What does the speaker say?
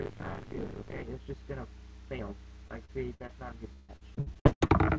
trying to do it, okay? It's just going to fail. Like, see, that's not a good catch.